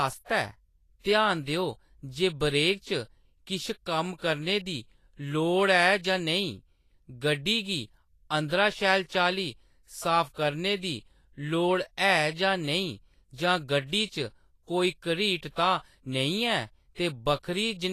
आस्तै, ध्यान देओ जे ब्रेक च किश कम्म करने दी लोड़ ऐ जां नेईं, गड्डी गी अंदरा शैल चाल्ली साफ करने दी लोड़ ऐ जां नेईं, जां गड्डी च कोई घरीट तां नेईं ऐ ते बक्खरी